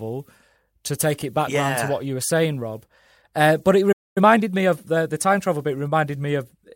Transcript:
travel to take it back down to what you were saying rob uh, but it reminded me of the the time travel bit. Reminded me of